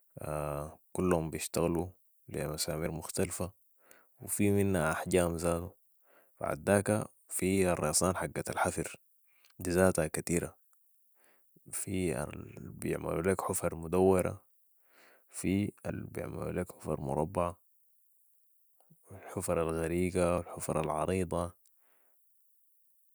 كلهم بيشتغل بي مسامير مختلفة و في منها احجام زاتو بعداك في الريسان حقت الحفر دي زاتا كتيرة في البيعملو ليك حفر مدورة في البيعملو ليك حفر مربعة و الحفر الغيقة و الحفر العريضة